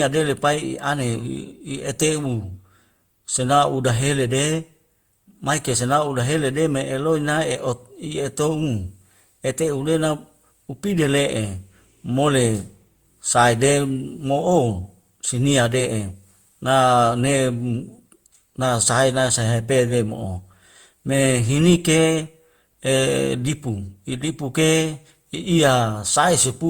depai i'ane i'atebu sela uda heledede maike senlau uda helede mai eloina e ot i otumu ete elenap upida le'e mole saideun mo'o sinia de'e na neub na sahaya na sahaya hape ria mo'o me hinike e dipu dipu ke i iya sai sepu